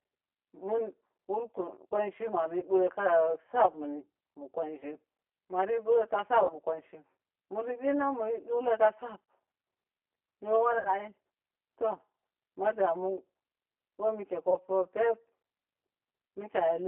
mun wurkun kwanchi mwari yi bhure ka sabin, mu kwanchin. muri dina muyi dusha ka sab yoh walla ai toh ma damun wo mike kopou peb mik ay